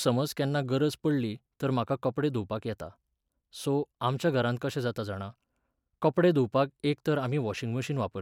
समज केन्ना गरज पडली, तर म्हाका कपडे धुंवपाक येता. सो, आमच्या घरांत कशें जाता जाणा, कपडे धुंवपाक एक तर आमी वॉशींग मशीन वापरतात